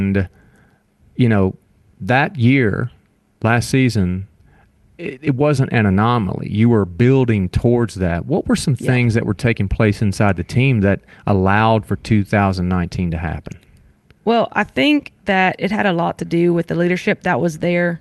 you know, that year, last season, it, it, wasn't an anomaly. You were building towards that. What were some yeah. things that were taking place inside the team that allowed for 2019 to happen? Well, I think that it had a lot to do with the leadership that was there.